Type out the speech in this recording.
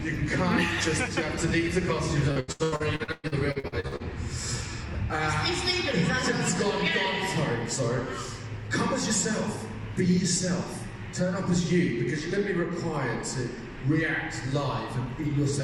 You can't just have to leave the costumes. I'm sorry. I know you're the real guys, but uh, It's gone, gone. Sorry, sorry. Come as yourself. Be yourself. Turn up as you because you're going to be required to react live and be yourself